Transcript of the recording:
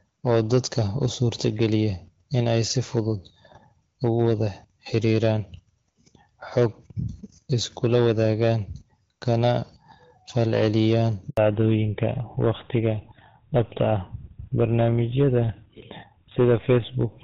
oo dadka u suurtageliya in ay si fudud ugu wada xiriiraan, xog iskula wadaagaan, kana falceliyaan dhacdooyinka waqtiga-dhabta ah. Barnaamijyada sida Facebook,